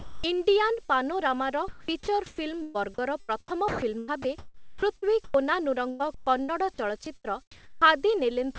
Indian ପାନୋରାମାର feature film ବର୍ଗର ପ୍ରଥମ ଫିଲ୍ମ୍ ଭାବେ ପୃଥ୍ୱୀ କୋନାନୁରଙ୍କ କନ୍ନଡ଼ ଚଳଚ୍ଚିତ୍ର 'ହାଦିନେଲେନ୍ତୁ'